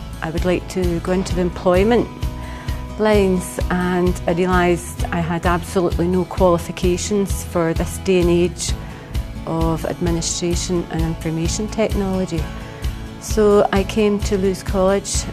I would like to go into the employment lines and I realised I had absolutely no qualifications for this day and age of Administration and Information Technology. So I came to Lews College